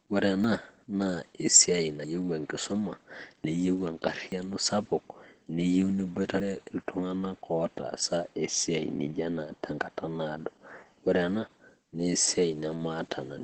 Ore ena naa esiai nayieu enkisuma, neyieu enkarriyiano sapuk neyieu niboitare iltung'anak ootaasa esiai nijio ena tenkata naado. Ore ena naa esiai namaata nanu